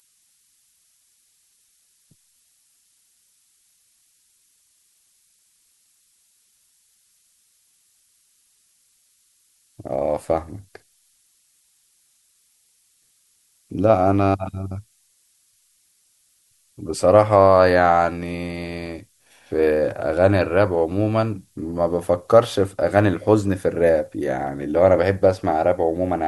اه فاهمك لا انا بصراحة يعني في اغاني الراب عموما ما بفكرش في اغاني الحزن في الراب يعني اللي هو انا بحب اسمع راب عموما